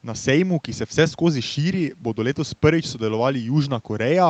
Na sejmu, ki se vseskozi širi, bodo letos prvič sodelovali Južna Koreja,